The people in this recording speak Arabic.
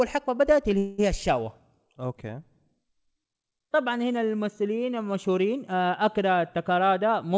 حقبه بدات اللي هي الشاوة اوكي طبعا هنا الممثلين المشهورين آه اكرا تاكارادا